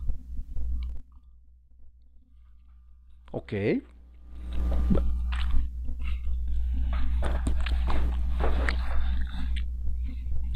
Ok,